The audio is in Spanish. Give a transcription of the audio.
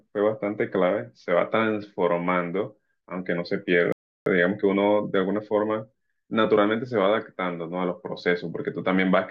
fue bastante clave, se va transformando, aunque no se pierde, digamos que uno de alguna forma naturalmente se va adaptando, ¿no? a los procesos, porque tú también vas